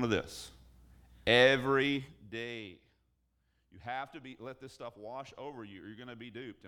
of this. Every day. You have to be, let this stuff wash over you, or you're going to be duped.